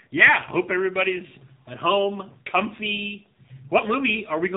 Yeah, hope everybody's at home, comfy. What movie are we going